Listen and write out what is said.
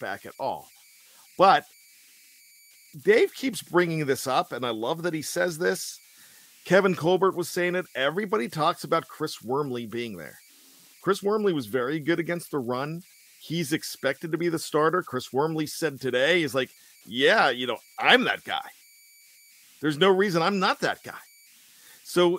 back at all. But Dave keeps bringing this up, and I love that he says this. Kevin Colbert was saying it. Everybody talks about Chris Wormley being there. Chris Wormley was very good against the run. He's expected to be the starter. Chris Wormley said today, he's like, Yeah, you know, I'm that guy. There's no reason I'm not that guy. So